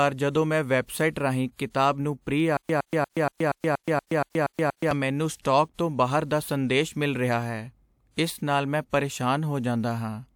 ਜਦੋਂ ਮੈਂ ਵੈੱਬਸਾਈਟ ਰਾਹੀਂ ਕਿਤਾਬ ਨੂੰ ਪ੍ਰੀ ਆਰਡਰ ਮੈਨੂੰ ਸਟਾਕ ਤੋਂ ਬਾਹਰ ਦਾ ਸੰਦੇਸ਼ ਮਿਲ ਰਿਹਾ ਹੈ, ਇਸ ਨਾਲ ਮੈਂ ਪਰੇਸ਼ਾਨ ਹੋ ਜਾਂਦਾ ਹਾਂ